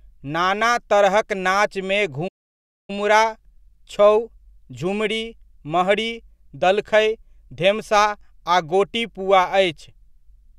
नाना तरहक नाचमे घुमुरा, छउ, झुमरि, महरी, दलखइ, धेमसा आ गोटीपुआ अछि।